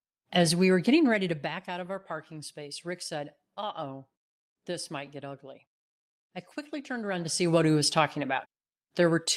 As we were getting ready to back out of our parking space, Rick said, Uh oh, this might get ugly. I quickly turned around to see what he was talking about. There were two